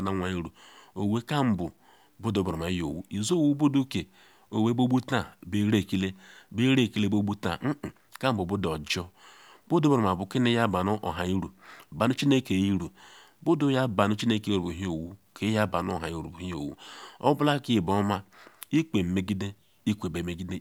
yebanunu anwa uru owee nkabu budu buruoma owee beqbutaa be era ekile be era ekile be qbu taan hehen kabu budu ojor budu buruoma bu budu ka yebanu oha uru banu chinekeyi uru budu yabanu chinekeyi uru bu iyo owu ke yabanu oha uru iyo owu obula ki buoma nenme gide ikwe be